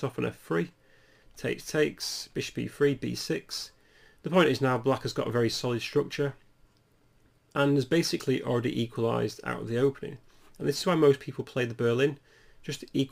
off on f3. Takes takes, bishop e3, b6, the point is now black has got a very solid structure and has basically already equalised out of the opening. And this is why most people play the Berlin, just to